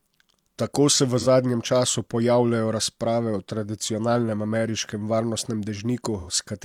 Tako se v zadnjem času pojavljajo razprave o tradicionalnem ameriškem varnostnem dežniku, s